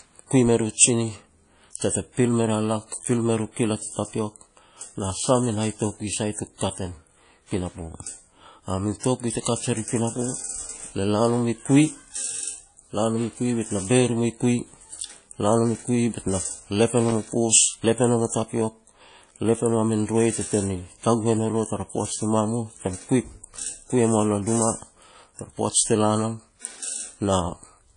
kui me ru tsinih, jia te pil me ria lak, te pil me ru kilak u tapiok, na sah min hai toukui sai tuku kat en pinapo. A min toukui te kat er i pinapo, le la nom i kui, la nom i kui bet na beir mue kui, la nom i kui bet na lep e nom u poos, lep e nom u tapiok, lep e nom min roi te tuan ni taguh e ne lo tara poaj ni mamur, te kui, te kui e mua lo a luma tara poaj te la nam na